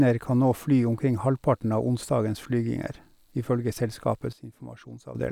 kan nå fly omkring halvparten av onsdagens flyginger, ifølge selskapets informasjonsavdeling.